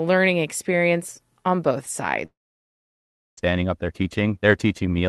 learning experience on both sides. standing up there teaching. They're teaching me a